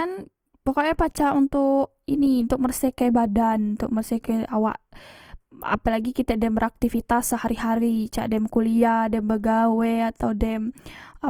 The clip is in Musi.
kan pokoke pacak untuk ini untuk bersihke badan bersihke awak apelagi kite dem beraktivitas sehari hari cak dem kuliah dem begawe atau dem